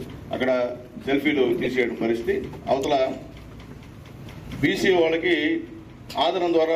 అక్కడ సెల్ఫీలు తీసే పరిస్థితి అవతల బీసీ వాళ్ళకి ఆదరణ ద్వారా